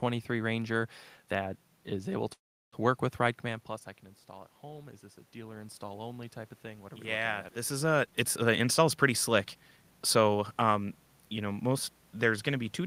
23 Ranger, that is able to work with Ride Command Plus. I can install at home. Is this a dealer install only type of thing? What are we? Yeah, this is a. It's the uh, install is pretty slick. So, um, you know, most there's going to be two